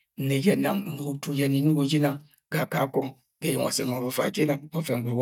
nre jẹ nang nugo utu jo ne nugo jẹ nang nugo utu jo nẹ nugo je sinang ga kakang ga eyeng ọzẹnd oua uai jọ inans ọven gwud